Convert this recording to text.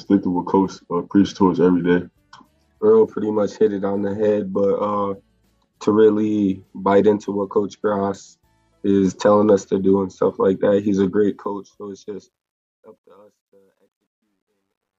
stick to what coach uh, preaches towards every day. Earl pretty much hit it on the head, but uh, to really bite into what Coach Grasso is telling us to do and stuff like that. He's a great coach, so it's just up to us to execute and uh,